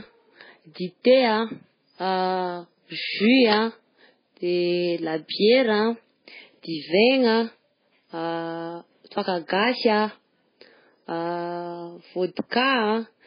dite a, jus a, de labiera, divaigna, tôka gasy, vôdka,